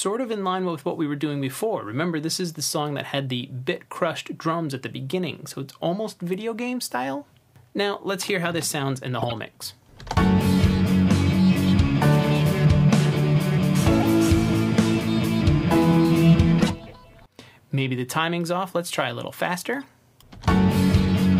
sort of in line with what we were doing before. Remember, this is the song that had the bit crushed drums at the beginning, so it's almost video game style. Now, let's hear how this sounds in the whole mix. Maybe the timing's off, let's try a little faster.